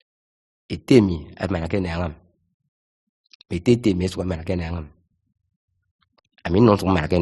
étté ámi āmaná ke ánnáng ámi ette-ette ami asuk ámáná ke ānnang, ami, ámi núk nsuk mmáná ke